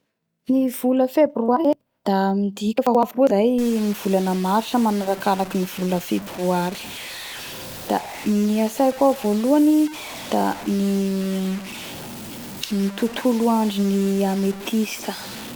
La mieritseritsy ny vola febroary koa iaho da midika ho midika ho volana fohy ny volana febroary da gnatsaiko lafa tonga volana febroary da ny Saint Valentin fetin'ny mpifakatia.